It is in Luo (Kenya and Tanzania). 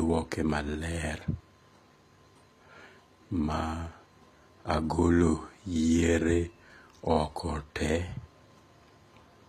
aluoke maler ma agolo yiere oko te